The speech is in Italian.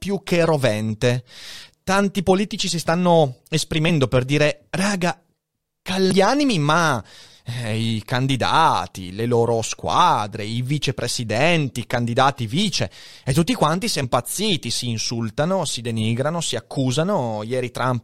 più che rovente tanti politici si stanno esprimendo per dire, raga, calmiamo gli animi, ma eh, i candidati, le loro squadre, i vicepresidenti, i candidati vice e tutti quanti sembrano impazziti, si insultano, si denigrano, si accusano. Ieri Trump